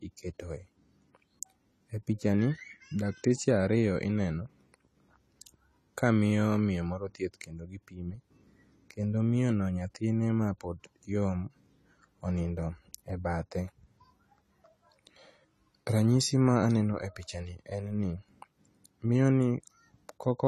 ikotoe. E pichani, dakteche ariyo ineno ka miyo miyo mio moro thieth kendo gipime, kendo miono nyathine ma pod yom onindo e bathe. Ranyisi ma aneno e pichani en ni, mioni koka